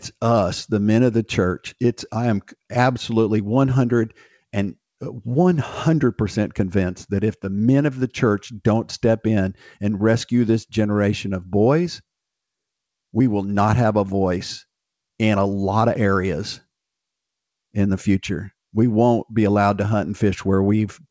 it's us, the men of the church. It's I am absolutely 100 and 100% uh, convinced that if the men of the church don't step in and rescue this generation of boys, we will not have a voice in a lot of areas in the future. We won't be allowed to hunt and fish where we've